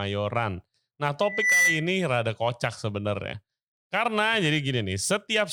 Kemayoran. Nah topik kali ini rada kocak sebenarnya. Karena jadi gini nih, setiap